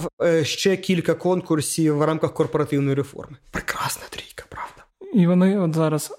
е, ще кілька конкурсів в рамках корпоративної реформи. Прекрасна трійка, правда. І вони от зараз